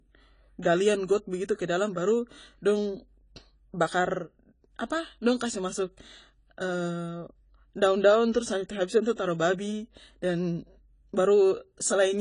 galian got begitu ke dalam baru dong bakar apa dong kasih masuk daun daun trus habis itu taro babi dan baru selainnya